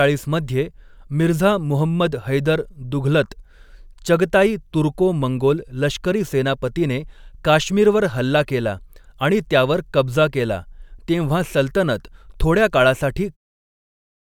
चाळीस मध्ये, मिर्झा मुहम्मद हैदर दुघलत, चगताई तुर्को मंगोल लष्करी सेनापतीने काश्मीरवर हल्ला केला आणि त्यावर कब्जा केला, तेव्हा सल्तनत थोड्या काळासाठी खंडित झाली.